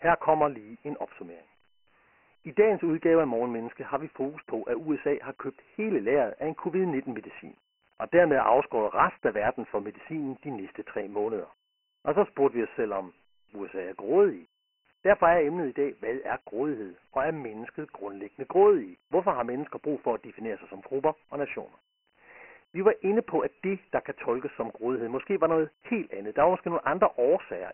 Her kommer lige en opsummering. I dagens udgave af Morgenmenneske har vi fokus på, at USA har købt hele lageret af en covid-19-medicin, og dermed afskåret resten af verden for medicinen de næste tre måneder. Og så spurgte vi os selv om, USA er grådig. Derfor er emnet i dag, hvad er grådighed, og er mennesket grundlæggende grådig? Hvorfor har mennesker brug for at definere sig som grupper og nationer? Vi var inde på, at det, der kan tolkes som grådighed, måske var noget helt andet. Der var måske nogle andre årsager,